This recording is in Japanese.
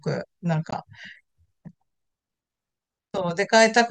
く。なんか、そう、で、変えたく